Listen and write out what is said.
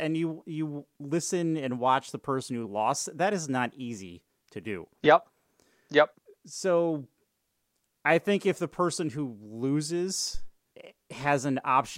and you you listen and watch the person who lost. That is not easy to do. Yep. Yep. So, I think if the person who loses eh, has an option